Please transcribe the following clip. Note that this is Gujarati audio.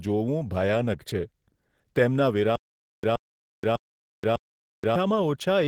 જોવું ભયાનક છે. તેમના વિરામનો ઓછામાં ઓછા